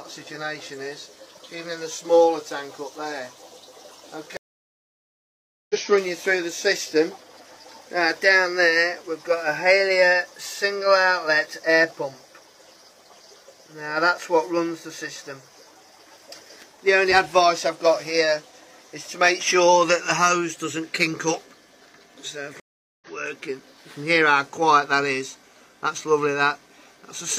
oxygenation is, even in the smaller tank up there. Okay, just run you through the system. Now down there we've got a Hailea single outlet air pump. Now that's what runs the system. The only advice I've got here is to make sure that the hose doesn't kink up so it'll working. You can hear how quiet that is. That's lovely that. That's a